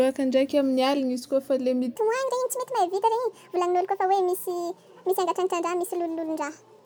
ndraiky amin'ny aligna izy kôfa le mitomoagny regny igny tsy mety mihavita regny igny volagnin'olo koa fa hoe fa misy angantrangatran-draha misy lolololon-draha.